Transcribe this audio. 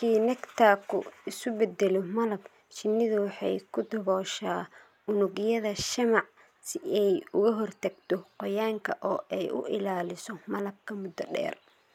nectar-ku isu beddelo malab, shinnidu waxay ku dabooshaa unugyada shamac si ay uga hortagto qoyaanka oo ay u ilaaliso malabka muddo dheer.